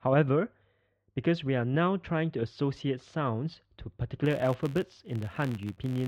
However, because we are now trying to associate sounds to particular alphabets in the Hanyu pinyin